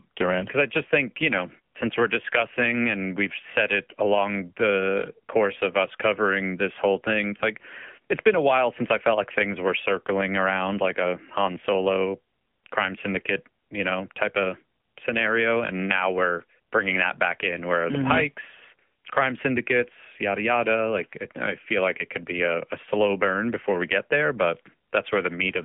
Durand. Because I just think you know since we're discussing and we've said it along the course of us covering this whole thing, it's like it's been a while since I felt like things were circling around like a Han Solo crime syndicate, you know, type of scenario. And now we're bringing that back in where are the mm-hmm. Pikes, crime syndicates, yada yada. Like it, I feel like it could be a, a, slow burn before we get there, but that's where the meat of